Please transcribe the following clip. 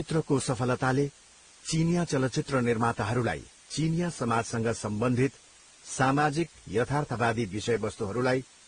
चलचित्रको सफलताले चिनियाँ चलचित्र निर्माताहरूलाई चिनियाँ समाजसँग सम्बन्धित सामाजिक यथार्थवादी विषयवस्तुहरूलाई